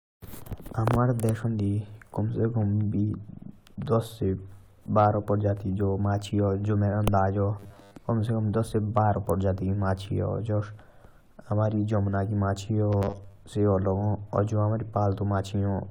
हमारे देशांडे कम से कम भी दस से बारो परजाती की माछी आ। जस हमारे जमना की माछी ह। औऱ पालतू माछी ह।